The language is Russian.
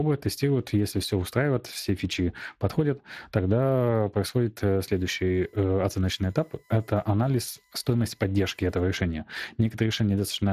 пробует, тестирует, если все устраивает, все фичи подходят, тогда происходит э, следующий э, оценочный этап – это анализ стоимости поддержки этого решения. Некоторые решения достаточно